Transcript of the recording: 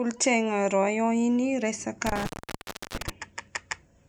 Kolontsaina Royon Uni resaka